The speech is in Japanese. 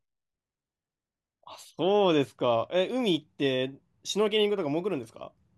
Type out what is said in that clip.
あ、そうですか。え、海行って、シュノーケリングとか潜るんですか